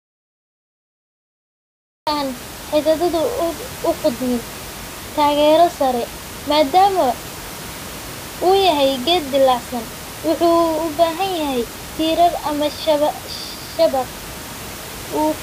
aan xididadu u qudhmin. Taageero sare, Maadaama uu yahay geed dillaacsan , wuxuu u baahan yahay tiirar ama shabaq uu